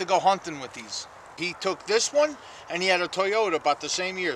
to go hunting with these. He took this one and he had a Toyota about the same year,